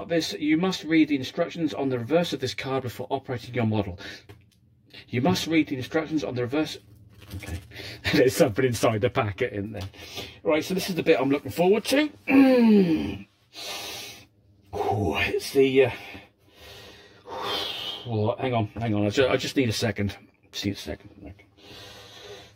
this, you must read the instructions on the reverse of this card before operating your model. You must read the instructions on the reverse. Okay, there's something inside the packet in there. Right, so this is the bit I'm looking forward to. oh, it's the... Uh, Oh, hang on, hang on. I just, I just need a second. Just need a second. Right.